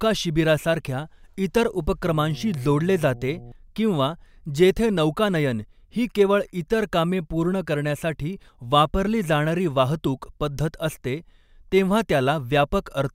शिबिरासारख्या इतर उपक्रमांशी जोडले जाते किंवा जेथे नौकानयन ही केवळ इतर कामे पूर्ण करण्यासाठी वापरली जाणारी वाहतूक पद्धत असते, तेव्हा त्याला व्यापक अर्थ